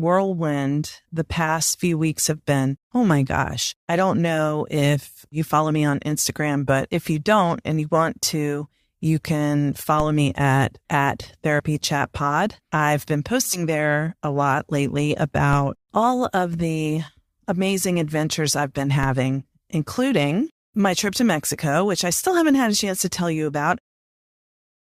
whirlwind the past few weeks have been. Oh my gosh. I don't know if you follow me on Instagram, but if you don't and you want to, you can follow me at at therapy chat pod i've been posting there a lot lately about all of the amazing adventures i've been having including my trip to Mexico, which I still haven't had a chance to tell you about, and I will, but I